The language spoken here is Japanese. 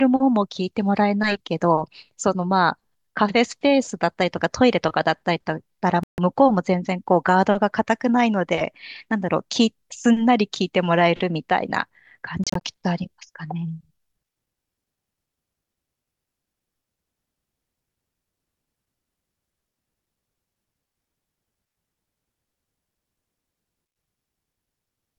るもんも聞いてもらえないけど、そのまあ、カフェスペースだったりとかトイレとかだったりだったら向こうも全然こうガードが硬くないので、なんだろう、き、すんなり聞いてもらえるみたいな感じはきっとありますかね。